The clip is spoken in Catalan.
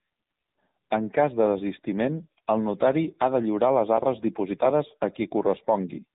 En cas de desistiment, el notari ha de lliurar les arres dipositades a qui correspongui.